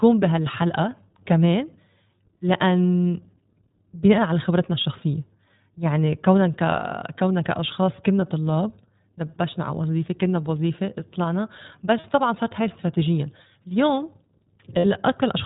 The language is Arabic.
تكون بهالحلقه كمان لان بناء على خبرتنا الشخصيه يعني كونك ك... كونا كاشخاص كنا طلاب دبشنا على وظيفه كنا بوظيفه طلعنا بس طبعا صارت هاي استراتيجيا اليوم اكثر الاشخاص